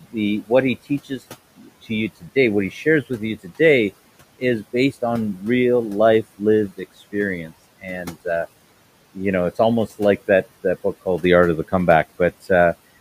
the what he teaches to you today, what he shares with you today, is based on real life lived experience and uh, you know, it's almost like that that book called The Art of the Comeback. But uh,